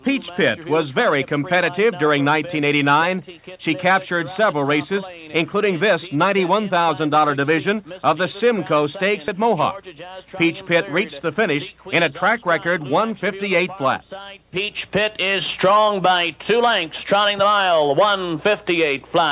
Peach Pit was very competitive during 1989. She captured several races, including this $91,000 division of the Simcoe Stakes at Mohawk. Peach Pit reached the finish in a track record 158 flat. Peach Pit is strong by two lengths, trotting the mile 158 flat.